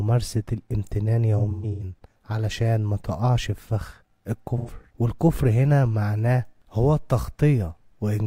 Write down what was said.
ممارسة الامتنان يوميا علشان ما تقعش في فخ الكفر والكفر هنا معناه هو التغطية